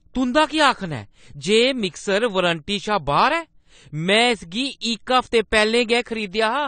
तुंʼदा केह् आखना ऐ जे एह् मिक्सर वारंटी शा बाह्‌र ऐ? में इसगी इक हफ्ता पैह्‌लें गै खरीदेआ हा!